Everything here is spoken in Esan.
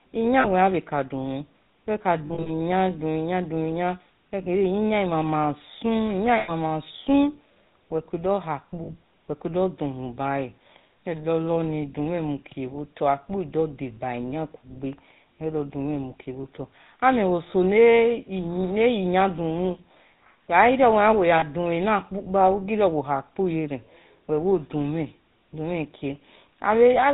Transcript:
du-mhen iyan, eni-yan mama sun, ogha mama sun uwe kue do ha-ukpu bede odo-kugbe uwi do dumhen mikie bho to, amienin ebho-eso ne ye iyan du-mhen, ewo girion mu-akpu yeren,